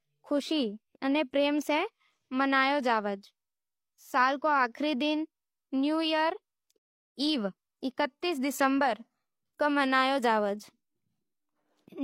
खुशी अने प्रेम सै मनावै जावे छे। साल रो आखिरी दिन न्यू ईयर ईव इकतीस दिसंबर खास होवे,